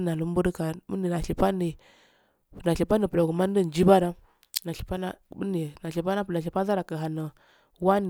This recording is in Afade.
nali do gosimo panana goshida panne pro mannu ro gojida nofi bana nosi pana bunna shoshi bana noshe bazar ronki hanno wande